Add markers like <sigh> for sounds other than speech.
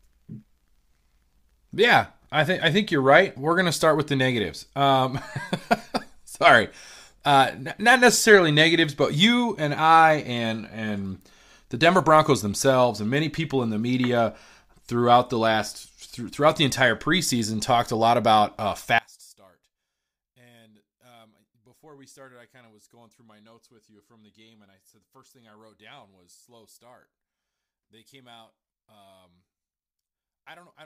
Yeah, I think I think you're right. We're going to start with the negatives. Um, <laughs> sorry, uh, n- not necessarily negatives, but you and I and and the Denver Broncos themselves and many people in the media throughout the last throughout the entire preseason talked a lot about a fast start. And um, before we started, I kind of was going through my notes with you from the game, and I said the first thing I wrote down was slow start. They came out. Um, I don't. I